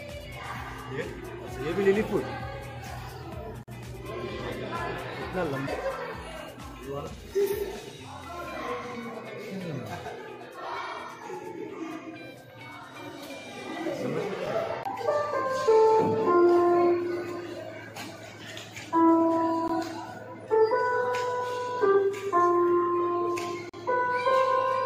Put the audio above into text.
अच्छा ये भी लिली फूड इतना लंबा